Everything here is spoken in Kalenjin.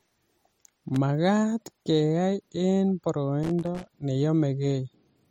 Makat keyai eng boroindo ne yomegei